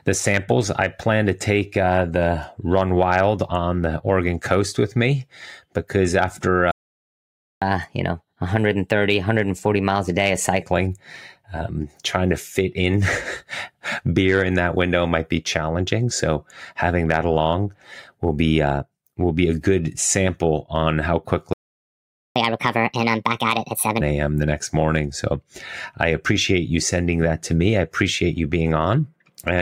the samples. I plan to take uh, the Run Wild on the Oregon coast with me because after uh, you know 130, 140 miles a day of cycling, um, trying to fit in beer in that window might be challenging. So having that along will be uh, will be a good sample on how quickly I recover and I'm back at it at 7 a.m. the next morning. So I appreciate you sending that to me. I appreciate you being on. And